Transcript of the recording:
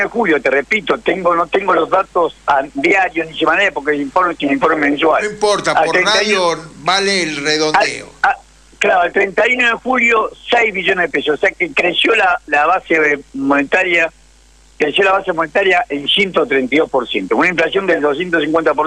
de julio, te repito, tengo no tengo los datos a diarios ni semanales porque el informe es un informe mensual. No importa, por radio vale el redondeo. Claro, el 31 de julio 6 billones de pesos, o sea que creció la, la base monetaria creció la base monetaria en 132%, una inflación del 250%,